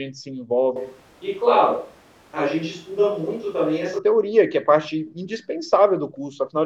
gente se envolve. E, claro, a gente estuda muito também essa teoria, que é parte indispensável do curso, afinal